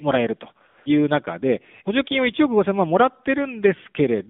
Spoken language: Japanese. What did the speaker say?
もらえるという中で、補助金を1億5000万もらってるんですけれ